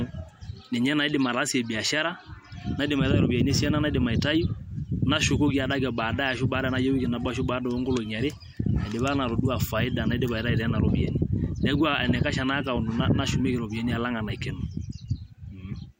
ninye naa aidim ataasie biashara naidim aitayu iropiyiani esiana naidim aitayu nashukoki adake baadaye ashu baada ewiki nabo ashu baada oonkolongi are aidipa naa atodua faida naidipa aitayu toonana ropiyiani neeku enaikash ena account nashumieki iropiyiani alang enaikeno. mmmh